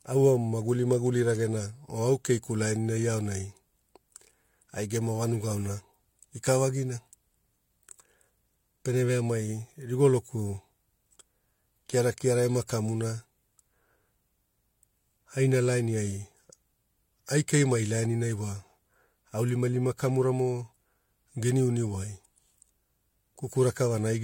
Au ama maguli maguli ragena o au keiku lainina aonai, ai gema vanuga aona ikavagina pene veamai rigoloku kiara kiara ema kamuna aina lainiai, ai keimai laaninai wa aunilimalima kamuramo geniuniu wai, kuku rakavana ai